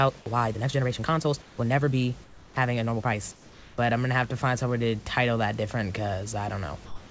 about why the next generation consoles will never be having a normal price. But I'm going to have to find somewhere to title that different because I don't know.